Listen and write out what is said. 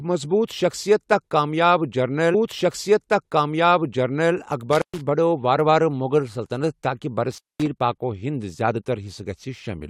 مضبوٗط شخصِیت تہٕ اکھ کامیاب جرنیل، اکبرن بڑٲو وارٕ وارٕ مغل سلطنت تاکہ برصغیر پاک و ہندُک زیادٕ تر حصہٕ گٔژھہٕ شٲمِل۔